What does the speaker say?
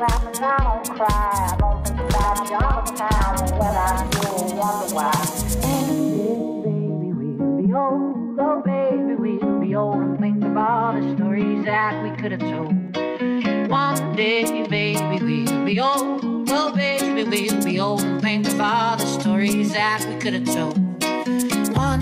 laugh and I don't cry. I don't think about you all the time out, when I do, I wonder why. baby, we'll be old. Oh, baby, we'll be old and think of all the stories that we could have told. One day, baby, we'll be old. Oh, baby, we'll be old and think of all the stories that we could have told. One